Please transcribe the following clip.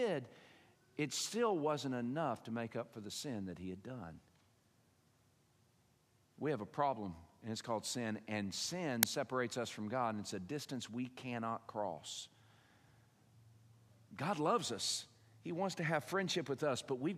did, it still wasn't enough to make up for the sin that he had done. We have a problem and it's called sin. And sin separates us from God, and it's a distance we cannot cross. God loves us, He wants to have friendship with us, but we've